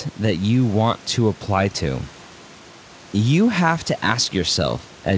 that you want to apply to, you have to ask yourself as